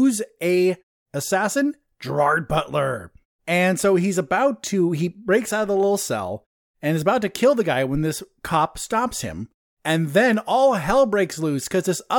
a assassin, Gerard Butler. And so he's about to he breaks out of the little cell and is about to kill the guy when this cop stops him. And then all hell breaks loose because this